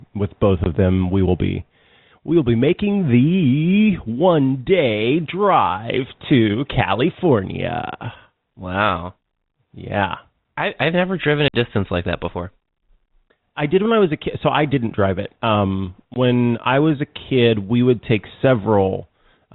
with both of them. We will be we will be making the one day drive to California. Wow. Yeah. I, have never driven a distance like that before. I did when I was a kid. So I didn't drive it. Um, when I was a kid, we would take several